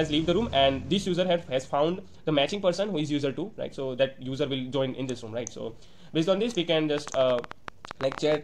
has leave the room and this user have, has found the matching person who is user two, right? So that user will join in this room, right? So based on this, we can just like chat